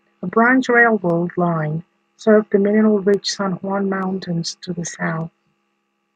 A branch railroad line served the mineral-rich San Juan Mountains to the south.